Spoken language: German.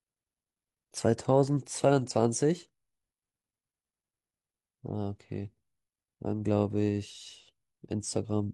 2022? Ah, okay. Dann glaube ich Instagram.